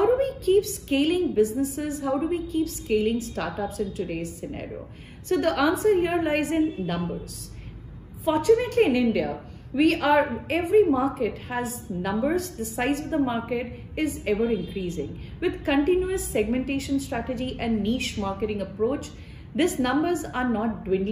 do we keep scaling businesses? How do we keep scaling startups in today's scenario? So the answer here lies in numbers. Fortunately in India, we are, every market has numbers, the size of the market is ever increasing. With continuous segmentation strategy and niche marketing approach, these numbers are not dwindling